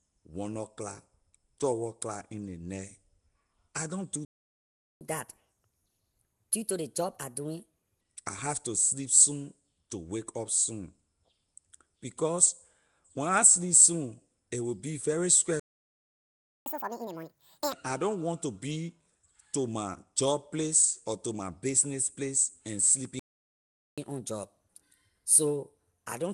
one nor clock twelve o’clock in ley night I don’t do that due to ley job I doing I have to sleep soon to wake up soon because when I sleep soon a will be very stressful for me in ley morning and I don’t want to be to my job place or to my business place and sleeping on job so I don’t